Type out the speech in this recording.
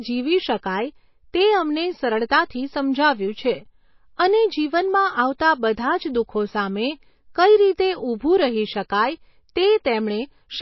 જીવી શકાય તે અમને સરળતાથી સમજાવ્યું છે અને જીવનમાં આવતાં બધાં જ દુઃખો સામે કઈ રીતે ઊભું રહી શકાય તે તેમણે